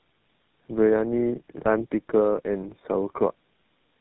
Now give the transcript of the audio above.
Biryani Lime Pickle and Sauerkraut